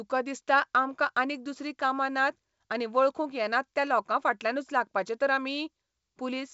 तुकां दिसता आमकां आनीक दुसरीं कामा नात आनी वळखूंक येनात त्या लोकांफाटल्यानूच लागपाचें तर आमी? पुलीस